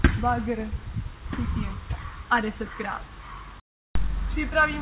Bagr. Chytím. A desetkrát. Připravíme